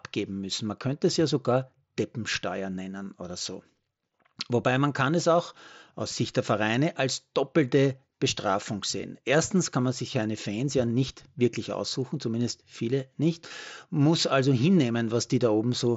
abgeben müssen. Man könnte es ja sogar Deppensteuer nennen oder so. Wobei man kann es auch aus Sicht der Vereine als doppelte Bestrafung sehen. Erstens kann man sich eine Fans ja nicht wirklich aussuchen, zumindest viele nicht, muss also hinnehmen, was die da oben so